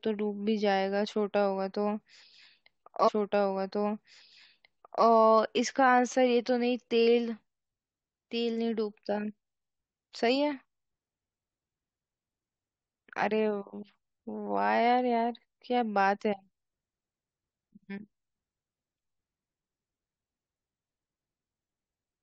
तो डूब भी जाएगा छोटा होगा तो अ इसका आंसर ये तो नहीं तेल तेल नहीं डूबता सही है अरे वाह यार यार क्या बात है हम्म,